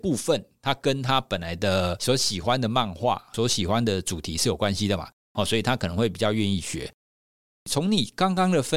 部分，他跟他本来的所喜欢的漫画、所喜欢的主题是有关系的嘛。哦，所以他可能会比较愿意学。从你刚刚的分